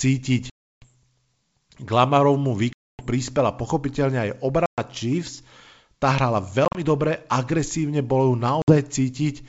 cítiť. K Lamarovmu výkonu prispela pochopiteľne aj obrana Chiefs, tá hrala veľmi dobre, agresívne bolo ju naozaj cítiť,